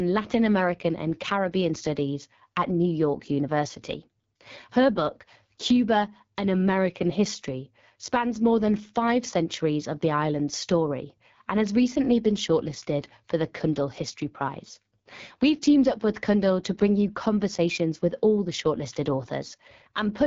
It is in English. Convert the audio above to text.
and Latin American and Caribbean Studies at New York University. Her book, Cuba An American History, spans more than five centuries of the island's story and has recently been shortlisted for the Cundill History Prize. We've teamed up with Cundill to bring you conversations with all the shortlisted authors, and